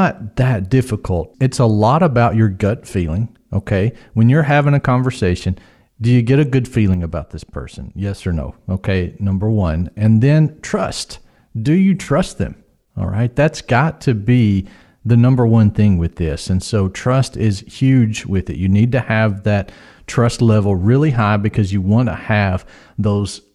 not that difficult. It's a lot about your gut feeling. Okay. When you're having a conversation, do you get a good feeling about this person? Yes or no? Okay, number one. And then trust. Do you trust them? All right. That's got to be the number one thing with this. And so trust is huge with it. You need to have that trust level really high because you want to have those